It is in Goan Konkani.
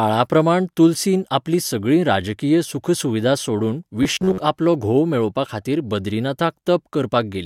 काळाप्रमाण तुलसी आपली सगळी राजकीय सुख सुविधा सोडून विष्णूक आपलो घोव मेळोवपाखातीर बद्रीनाथाक तप करपाक गेली.